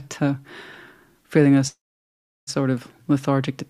but uh, feeling a sort of lethargic